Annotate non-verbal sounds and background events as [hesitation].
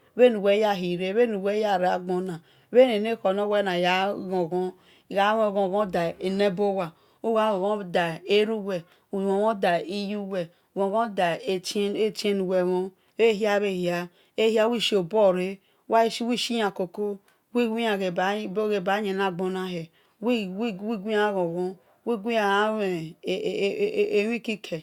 bhe nu weh ya hil-re nagbon a-bhene ne khor na ya ghon-ghon dah ni bowa ugha ghon-ghon dah eruwe-ughon-ghon da iyuwe-ughon ghon da etie-nuwe mhon ehia bhe hia wi shi an koko wi wian gheba ya yien na gbon na heh wigui-an gbon-ghon wigui an ghar [hesitation] mhi emhi kike